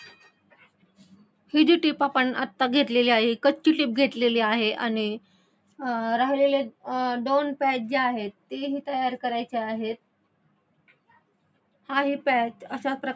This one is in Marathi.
ही जी टीप आपण आत्ता घेतलेली आहे कच्ची टीप घेतलेली आहे आणि राहिलेले दोन पॅच जे आहेत तेही तयार करायचे आहेत हाही पॅच अशाच